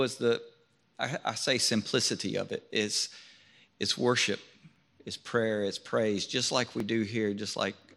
was the, I, I say simplicity of it. It's, it's worship, it's prayer, it's praise, just like we do here, just like,